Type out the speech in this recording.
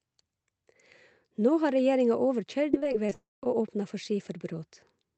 Nå har regjeringa overkøyrd vegvesenet og opna for skiferbrot.